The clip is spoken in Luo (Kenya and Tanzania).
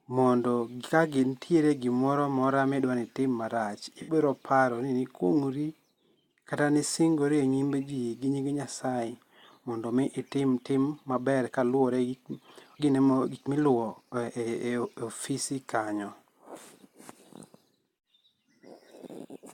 mondo ka nitie gi moro amora ma idwa ni tim marach, ibiro paro ni nikuong'ori kata nisingori e nyim jii gi nyim Nyasaye mondo mi itim tim maber kaluore gi gik ma iluwo e ofisi[. kanyo.